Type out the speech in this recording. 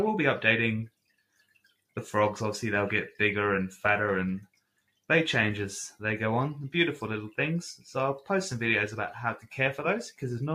will be updating the frogs obviously they'll get bigger and fatter and they change as they go on. Beautiful little things. So I'll post some videos about how to care for those because there's not